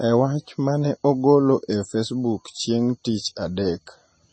E wach ma ne ogolo e Facebook chieng’ tich adek,